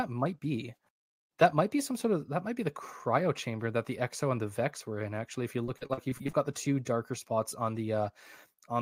that might be. That might be some sort of that might be the cryo chamber that the Exo and the Vex were in. Actually, if you look at like you've you've got the two darker spots on the uh on